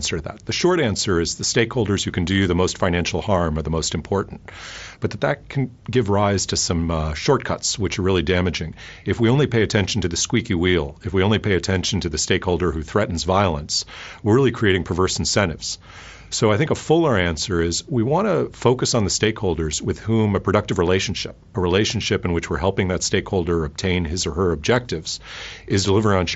answer to that. The short answer is the stakeholders who can do the most financial harm are the most important, but that that can give rise to some uh, shortcuts which are really damaging. If we only pay attention to the squeaky wheel, if we only pay attention to the stakeholder who threatens violence, we're really creating perverse incentives. So I think a fuller answer is we want to focus on the stakeholders with whom a productive relationship, a relationship in which we're helping that stakeholder obtain his or her objectives, is delivering on